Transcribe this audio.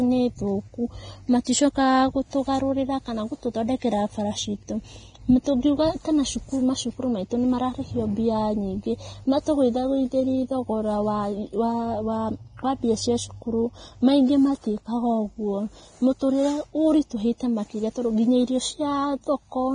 nĩ thũku maticokaga gũtũgarũrĩra kana gũtũthondekera barabara citũ, an tũngiuga ta cukuru kana macukuru maitũ nĩmararĩhio mbia nyingĩ, matũgũithagũithĩrie thogora wa wa wa mbia cia cukuru, ningĩ matiĩkaga ũguo, mũtũrĩre ũritũhĩte makĩria tondũ nginya irio cia, thoko